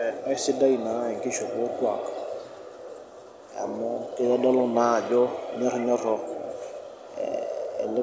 Aisidai naa enkishopo amu kitodolu ajo inyorrinyorro ele